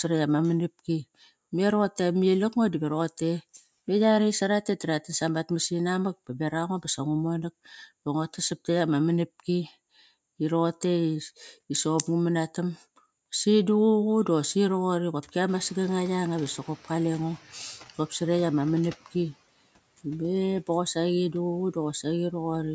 si ekt ama manapki. Me roqote ma ilak ngo dive roqote, me yare isa ratet ta rat tan samat mas inamak ba beraq ngo basa ngu monak, ba ngo tas sap kiekt ama manapki iroqotei soqop ngu manatam. Si duququ dasi roqori qopki ama saganga yanga va soqop kalengo qop sarekt ama manapki. Me boqosaqi duququ doqosaqi roqori,